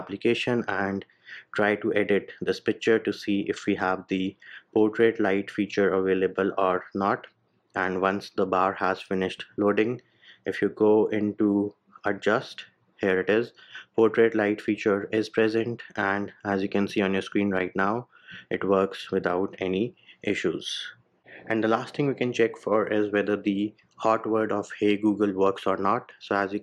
application and try to edit this picture to see if we have the portrait light feature available or not and once the bar has finished loading if you go into adjust here it is portrait light feature is present and as you can see on your screen right now it works without any issues and the last thing we can check for is whether the hot word of hey google works or not so as you